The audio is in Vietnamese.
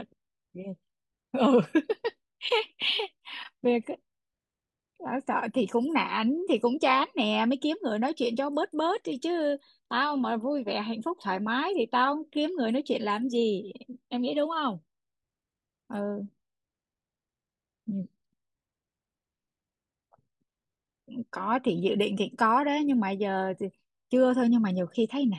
việc. Ừ. việc Tao sợ thì cũng nản thì cũng chán nè mới kiếm người nói chuyện cho bớt bớt đi chứ tao mà vui vẻ hạnh phúc thoải mái thì tao kiếm người nói chuyện làm gì em nghĩ đúng không ừ ừ. có thì dự định thì có đấy nhưng mà giờ thì chưa thôi nhưng mà nhiều khi thấy